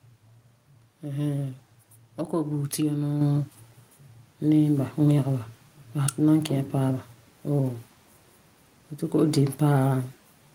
ɛɛn hɛɛn Fu san kɔ'ɔm buse ti nuu, niim ba, ŋmɛgɛ ba, basɛ ti naakinya paɛ ba ooom, fu yeti fu kɔ'ɔm di mɛ paa